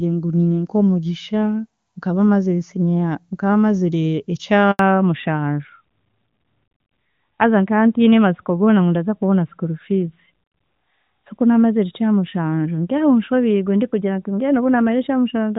ngu ni nk'omugisha, nkaba mazire siniya nkamazire ekyamushanju, haza nkaba ntine amasiko goona ngu daza kubona school fees, so kunamazire ekyamushanju ndyaho nshobigwe ndikugira bwenu obunamara ekyamushanju